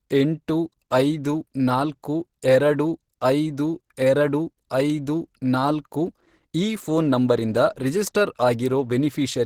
ಎಂಟು, ಐದು, ನಾಲ್ಕು, ಎರಡು, ಐದು, ಎರಡು, ಐದು, ನಾಲ್ಕು, ಈ ಫ಼ೋನ್ ನಂಬರಿಂದ ರಿಜಿಸ್ಟರ್ ಆಗಿರೋ ಬೆನಿಫಿ಼ಷರಿಯ